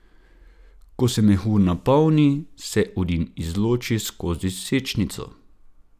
Ko se mehur napolni, se urin izloči skozi sečnico.